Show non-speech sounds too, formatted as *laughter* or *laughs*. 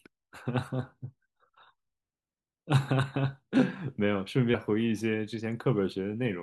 *laughs* 没有，顺便回忆一些之前课本学的内容